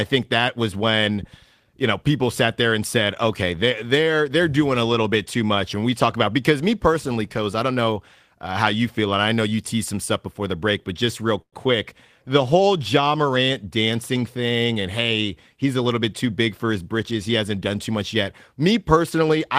think that was when you know, people sat there and said, okay, they're they're they're doing a little bit too much. And we talk about because me personally, Coz, I don't know uh, how you feel. And I know you teased some stuff before the break, but just real quick, the whole Ja Morant dancing thing and hey, he's a little bit too big for his britches. He hasn't done too much yet. Me personally, I